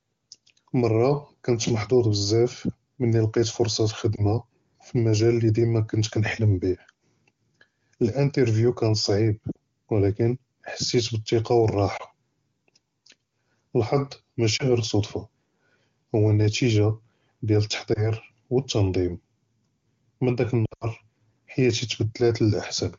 מַרַה כּוֹנְת מַחְזוּז בְּזַאף מַלְלִי לְקִית פְּרְסָה תַּעְ דִּי רְخְדָה פִי אֶלְמַגְ'אל אֶלְלִי דִּימَا כַּאנְת כַּאנַלְחַם בִּיה, אֶלְאַנְתַ'רְפְיוּ כָּאן צְעִיב וּלָקִין חַסִית בְּתִיקַה וְאֶלְרָחַה, אֶלְחַظּ מַשִּי גִ'ר צְדְפָה הוּוָא נַתִיגָה דִּיַאל אֶלְתַחְדִיר וּתַנְדִ'ים וּמִן דַּאק אֶלְנְּהַאר חַיַּאתִי תְּבַדְּלָאת לְאָחְסַן.